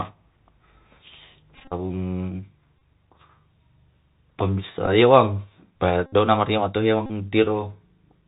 sabung Pabbissa hewang, pa dona ma rimato na hewang tiro,